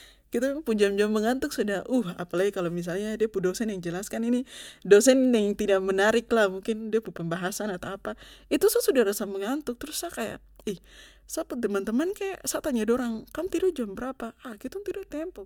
kitong punya jam jam mengantuk sudah apalagi kalo sudah de pu dosen yang jelaskan ini dosen yang tidak menariklah mungkin de pu pembahasan atau apa itu sa sudah rasa mengantuk trus sa kaya ih sa pu teman teman kaya sa tanya dorang kam tidur jam berapa ah kitong tidur tempo